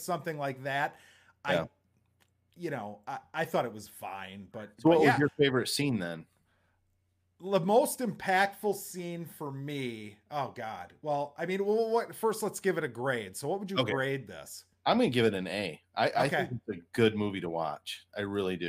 something like that. Yeah. I you know, I, I thought it was fine. But so, what yeah. was your favorite scene then? The most impactful scene for me. Oh God. Well, I mean, well, what first? Let's give it a grade. So, what would you okay. grade this? I'm going to give it an A. I, okay. I think it's a good movie to watch. I really